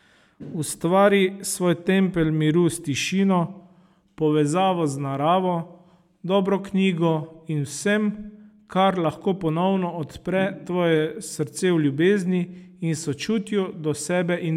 Ustvari svoj tempelj miru s tišino, povezavo z naravo, dobro knjigo in z vsem, kar lahko ponovno odpre tvoje srce v ljubezni in sočutju do sebe in